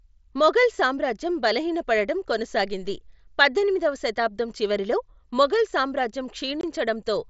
మొఘల్ సామ్రాజ్యం బలహీనపడటం కొనసాగింది, పద్దెనిమిదవ శతాబ్దం చివరలో మొఘల్ సామ్రాజ్యం క్షీణించడంతో,